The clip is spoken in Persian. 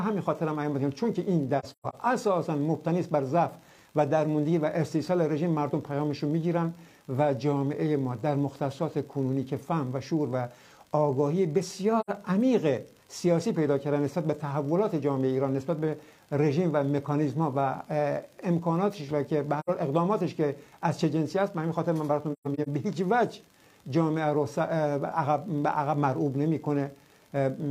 همین خاطر هم چون که این دستگاه اساسا مبتنی است بر ضعف و درموندگی و استیصال رژیم مردم پیامشون میگیرن و جامعه ما در مختصات کنونی که فهم و شور و آگاهی بسیار عمیق سیاسی پیدا کردن نسبت به تحولات جامعه ایران نسبت به رژیم و مکانیزما و امکاناتش و که به اقداماتش که از چه جنسی است من خاطر من براتون دارم میگم به هیچ وجه جامعه رو عقب, عقب مرعوب نمیکنه